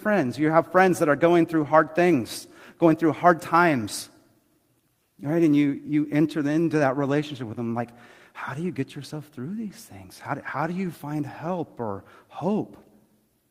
friends. You have friends that are going through hard things, going through hard times, right? And you, you enter into that relationship with them like, how do you get yourself through these things? How do, how do you find help or hope?